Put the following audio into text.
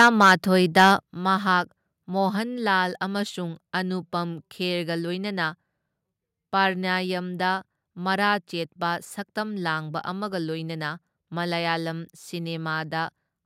ꯇꯔꯥꯃꯥꯊꯣꯢꯗ ꯃꯍꯥꯛ ꯃꯣꯍꯟꯂꯥꯜ ꯑꯃꯁꯨꯡ ꯑꯅꯨꯄꯝ ꯈꯦꯔꯒ ꯂꯣꯏꯅꯅ ꯄ꯭ꯔꯅꯌꯝꯗ ꯃꯔꯥ ꯆꯦꯠꯄ ꯁꯛꯇꯝ ꯂꯥꯡꯕ ꯑꯃꯒ ꯂꯣꯏꯅꯅ ꯃꯂꯌꯥꯂꯝ ꯁꯤꯅꯦꯃꯥꯗ